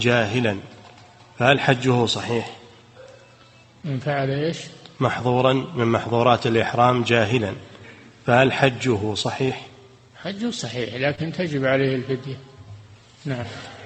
جاهلا فهل حجه صحيح من فعل إيش محظورا من محظورات الإحرام جاهلا فهل حجه صحيح حجه صحيح لكن تجب عليه الفدية نعم